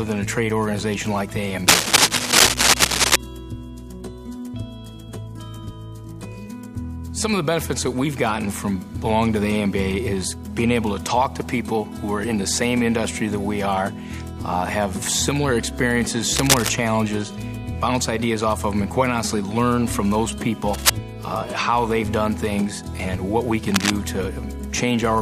than a trade organization like the AMBA? Some of the benefits that we've gotten from belonging to the AMBA is being able to talk to people who are in the same industry that we are, uh, have similar experiences, similar challenges, bounce ideas off of them, and quite honestly learn from those people uh, how they've done things and what we can do to change our